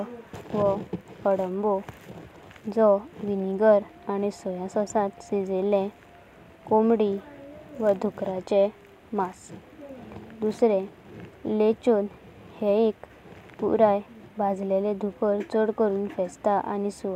हो अडोबो। जो, विनेगर आनी सोया सासांत शिजयले कॉंबडी वा डुकराचें मांसा। लेछोन एक पुरया भजलेलो दुकारा छड करून फेस्टा। आनी